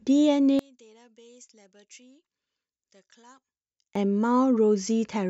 D N A Database Laboratory The Club and Mount Rosie